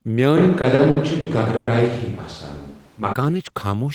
میٲنۍ قدم چھِ گگرایہ ہی باسان ، مكانٕچ خاموشی